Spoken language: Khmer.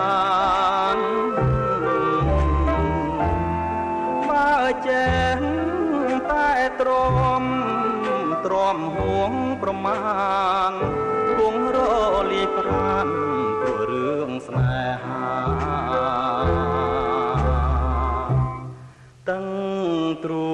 ងទ្រាំទ្រាំហួងប្រមាណគង់រលាយប្រានព្រោះរឿងស្នេហាតឹងទ្រ